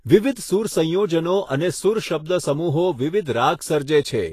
વિવિધ સૂર સંયોજનો અને સૂર શબ્દસમૂહો વિવિધ રાગ સર્જે છે.